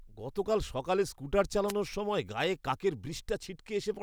গতকাল সকালে স্কুটার চালানোর সময় গায়ে কাকের বৃষ্ঠা ছিটকে এসে